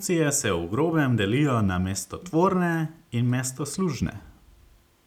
funkcije se v grobem delijo na mestotvorne in mestoslužne.